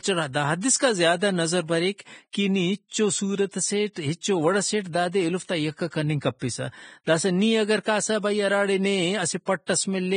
کلچرہندا حد اسکا زیادہ نظر بریک کہ نی ہچو صورت ئسیٹ ہچو وڑسیٹ دادے ایلوفتا یکہ کننگ کپیسہ داسہ نی اگر کاسہ بھئی ہراڑے نے اسہ پٹ ئس ملیک